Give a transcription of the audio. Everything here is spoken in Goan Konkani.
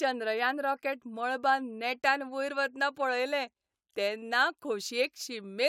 चंद्रयान रॉकेट मळबांत नेटान वयर वतना पळयलें, तेन्ना खोशयेक शीममेर